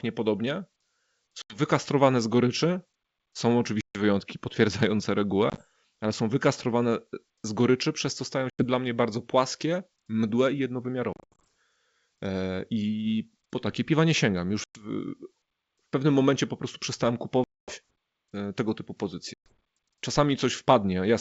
podobnie. Są wykastrowane z goryczy. Są oczywiście wyjątki potwierdzające regułę, ale są wykastrowane z goryczy, przez co stają dla mnie bardzo płaskie, mdłe i jednowymiarowe. E, I po takie piwa nie sięgam. Już w pewnym momencie po prostu przestałem kupować e, tego typu pozycje. Czasami coś wpadnie, jasne,